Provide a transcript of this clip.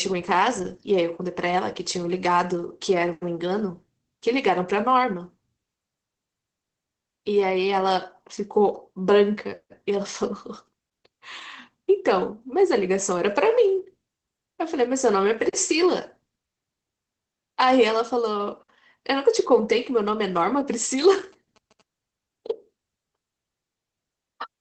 chegou em casa, e aí eu contei pra ela que tinham ligado, que era um engano, que ligaram pra norma. E aí ela ficou branca e ela falou, então, mas a ligação era pra mim. Eu falei, mas seu nome é Priscila. Aí ela falou: Eu nunca te contei que meu nome é Norma Priscila?